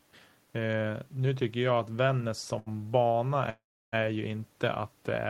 Eh, nu tycker jag att Vännäs som bana är ju inte att det